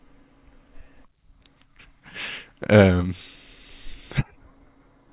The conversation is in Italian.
Ehm,